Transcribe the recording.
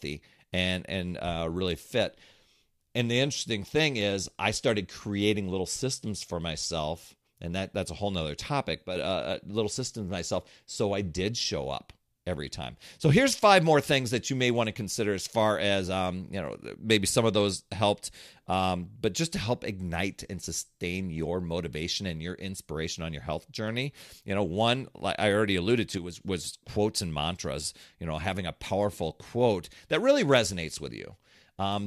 and and uh, really fit. And the interesting thing is, I started creating little systems for myself, and that that's a whole nother topic. But uh, uh little systems myself, so I did show up every time. So here's five more things that you may want to consider as far as um, you know maybe some of those helped, um, but just to help ignite and sustain your motivation and your inspiration on your health journey. You know, one like I already alluded to was was quotes and mantras. You know, having a powerful quote that really resonates with you. Um,